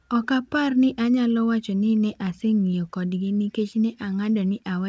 "Ok apar ni anyalo wacho ni ne aseng'iyo kodgi, nikech ne ang'ado ni aweyo